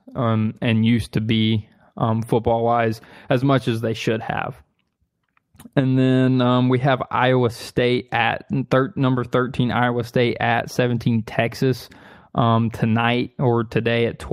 um, and used to be um, football wise, as much as they should have. And then um, we have Iowa State at thir- number 13, Iowa State at 17, Texas um, tonight or today at